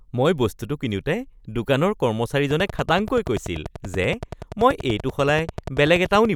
মই বস্তুটো কিনোতে দোকানৰ কৰ্মচাৰীজনে খাটাংকৈ কৈছিল যে মই এইটো সলাই বেলেগ এটাও